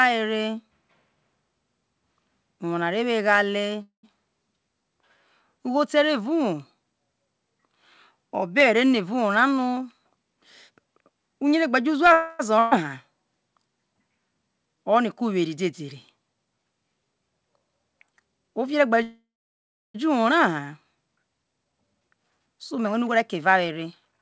evawere uwo na re wo eghale ugho te ro evao uwo obewe re no evao uwo ra no uye re gbe jo uzuazo ra ha oroniko uweri dedere, ovie re gbe jo uwo ra ha so me rue no ugho re ke evawere